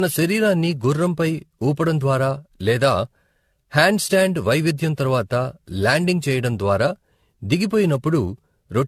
శరీరాన్ని గుర్రంపై ఊపడం ద్వారా లేదా హ్యాండ్స్టాండ్ వైవిధ్యం తర్వాత ల్యాండింగ్ చేయడం ద్వారా దిగిపోయినప్పుడు